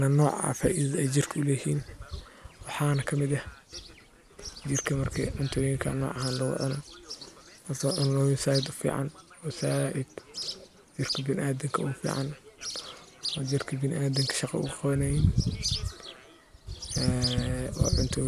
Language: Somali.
iyo miro kale, iyo sidoo kale